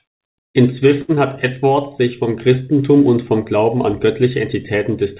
Inzwischen hat Edwards sich vom Christentum und vom Glauben an göttliche Entitäten